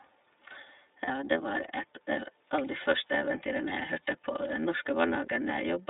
Ja, det var et dev av de første eventyrene jeg hørte på den norske barnehagen jeg jobba.